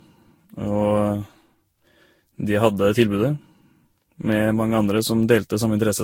Og de hadde tilbudet med mange andre som delte samme interesse